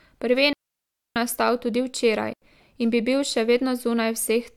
Prvenec nastal tudi včeraj in bi bil še vedno zunaj vseh